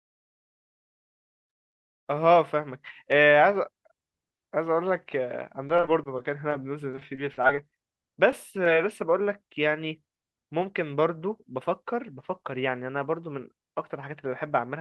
أه فاهمك آه، عايز عايز أقول لك آه، عندنا برضو مكان هنا بننزل نلف بيه في العجل بس آه، لسه بقول لك يعني ممكن برضو بفكر بفكر يعني أنا برضو من أكتر الحاجات اللي بحب أعملها